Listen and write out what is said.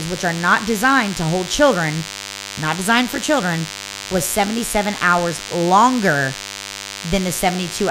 which are not designed to hold children, not designed for children, was 77 hours longer than the 72